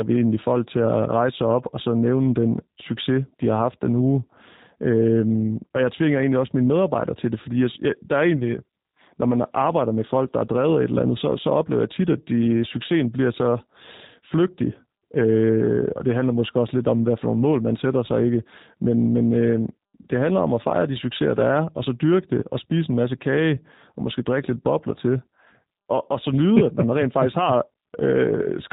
vi egentlig folk til at rejse sig op og så nævne den succes, de har haft den uge. Øh, og jeg tvinger egentlig også mine medarbejdere til det, fordi jeg, jeg, der er egentlig, når man arbejder med folk, der er drevet af et eller andet, så, så oplever jeg tit, at de, succesen bliver så flygtig, Øh, og det handler måske også lidt om, hvad for nogle mål man sætter sig ikke. Men, men, øh, det handler om at fejre de succeser, der er, og så dyrke det, og spise en masse kage, og måske drikke lidt bobler til, og, og så nyde, at man rent faktisk har øh,